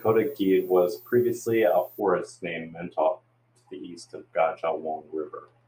Kotagede was previously a forest named Mentaok, to the east of Gajah Wong River.